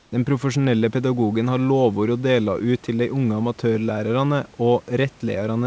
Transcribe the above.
Den profesjonelle pedagogen har lovord å dela ut til dei unge amatørlærarane og rettleiarane